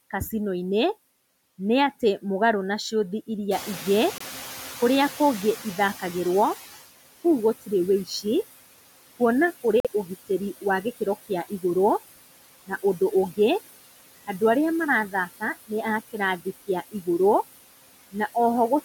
kasino-inĩ nĩatĩ mũgarũ na ciothi iria ĩngĩ kũrĩa kũngĩ ĩthakagĩrwo kũũ gũtĩre wĩici kũona kũri ũgitĩri wa gĩkĩro kĩa ĩgũrũ na ũndũ ũngĩ andũ arĩa marathaka nĩ a kĩrathĩ kĩa ĩgurũ na oho